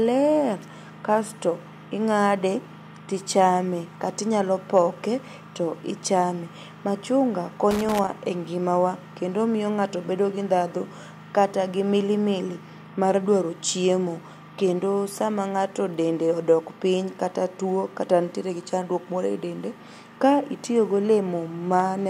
maler kasto ing'ade tichame kata inyalopoke toichame. Machunga konyowa e ngimawa kendo omiyo ng'ato bedo gi ndhadhu kata gi milimili mar dwaro chiemo kendo sama ng'ato dende odok piny kata tuo kata nitiere gi chandruok moro e dende ka itiyo golemo maneno